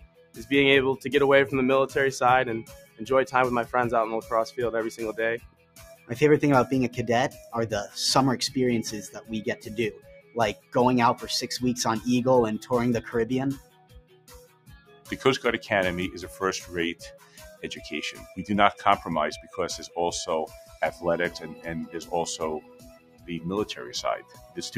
is being able to get away from the military side and enjoy time with my friends out in the lacrosse field every single day. My favorite thing about being a cadet are the summer experiences that we get to do, like going out for six weeks on Eagle and touring the Caribbean. The Coast Guard Academy is a first-rate education. We do not compromise because there's also athletics and, and there's also the military side. The